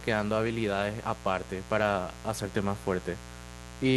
desbloqueando habilidades aparte para hacerte más fuerte. Y